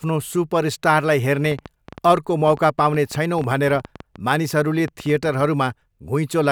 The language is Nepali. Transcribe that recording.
आफ्नो सुपरस्टारलाई हेर्ने अर्को मौका पाउने छैनौँ भनेर मानिसहरूले थिएटरहरूमा घुइँचो